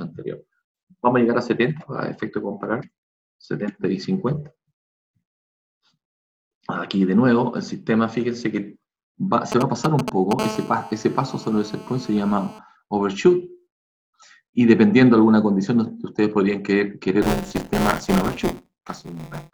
anterior. Vamos a llegar a 70, a efecto de comparar, 70 y 50. Aquí de nuevo, el sistema, fíjense que se va a pasar un poco, ese, ese paso sobre el set point se llama overshoot, y dependiendo de alguna condición, ustedes podrían querer, querer un sistema sin overshoot, caso de un vector